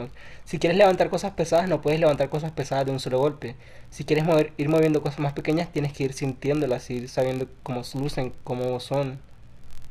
Si quieres levantar cosas pesadas, no puedes levantar cosas pesadas de un solo golpe. Si quieres mover, ir moviendo cosas más pequeñas, tienes que ir sintiéndolas, ir sabiendo cómo lucen, cómo son.